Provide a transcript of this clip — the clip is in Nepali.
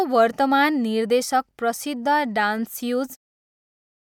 वर्तमान निर्देशक प्रसिद्ध डान्स्युज माया राव